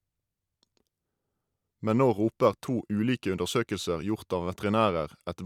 Men nå roper to ulike undersøkelser gjort av veterinærer et